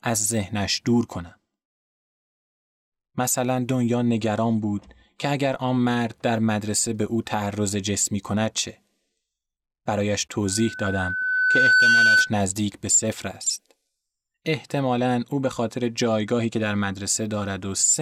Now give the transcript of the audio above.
از ذهنش دور کنم. مثلا دنیا نگران بود که اگر آن مرد در مدرسه به او تعرض جسمی کند چه؟ برایش توضیح دادم که احتمالش نزدیک به صفر است. احتمالا او به خاطر جایگاهی که در مدرسه دارد و سن